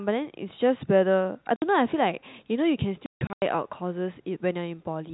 but then is just whether don't know I feel like you know you can still try out courses it when you are in poly